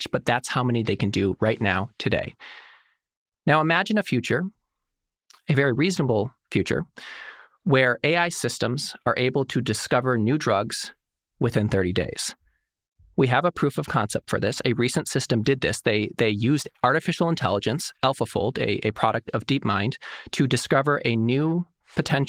but that's how many they can do right now today. Now imagine a future, a very reasonable future, where AI systems are able to discover new drugs within 30 days. We have a proof of concept for this. A recent system did this. They, they used artificial intelligence, AlphaFold, a, a product of DeepMind, to discover a new potential